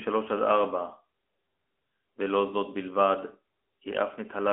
3-4 ולא זאת בלבד, כי אף נתהלל